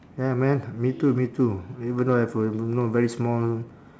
ya man me too me too even though I have a you know very small